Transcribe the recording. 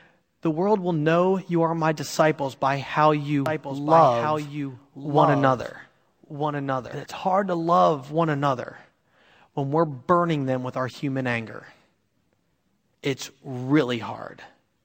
The world will know you are my disciples by how you love one another. And it's hard to love one another when we're burning them with our human anger. It's really hard.